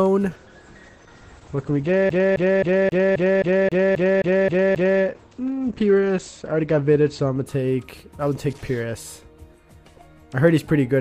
loan, what can we get? Mm, Pires. I already got Vidic, so I'm going to take... I will take Pires. I heard he's pretty good